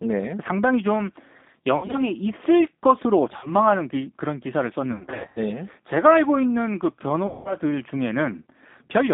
네. 그러니까 상당히 좀 영향이 있을 것으로 전망하는 기, 그런 기사를 썼는데 네. 제가 알고 있는 그 변호사들 중에는 별